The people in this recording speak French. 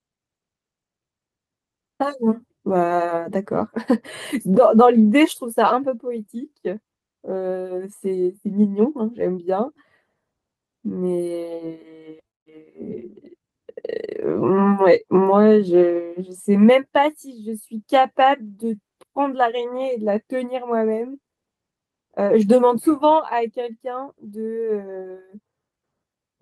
ah, bah, d'accord. Dans, dans l'idée, je trouve ça un peu poétique. Euh, c'est c'est mignon, hein, j'aime bien. Mais euh, ouais, moi, je, je sais même pas si je suis capable de prendre l'araignée et de la tenir moi-même. Euh, je demande souvent à quelqu'un de, euh,